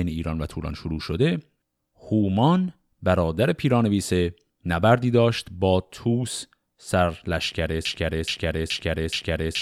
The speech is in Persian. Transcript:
ایران و توران شروع شده هومان برادر پیرانویسه نبردی داشت با توس سر لشکر